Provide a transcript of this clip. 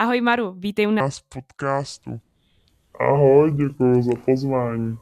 Ahoj Maru, vítej u nás v podcastu. Ahoj, děkuji za pozvání.